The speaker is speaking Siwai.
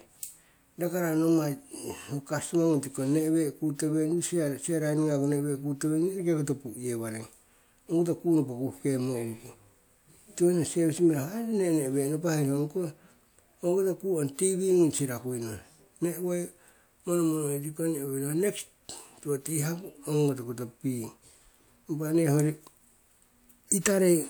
rakararo nommai customer ngung tikiko ne'we' kutowengyu, chair rainingaku ne'we' kutowengyu eneke koto pu'yewaring. Ong koto kuu nopo kuhkemmo uruku. Tiwoning ho service mirahu aiho ne'ne'we naparerong owokoto kuu ong tv ngung sirakuino, ne'woi monomonoi tikiko nahaku next, tiwo tihaku ongoto kotoping. Impa ne hoyori itarei,